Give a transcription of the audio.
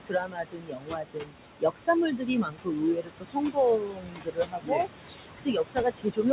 드라마든 영화든 역사물들이 많고 의외로 또 성공들을 하고 예. 그래서 역사가 재조명되는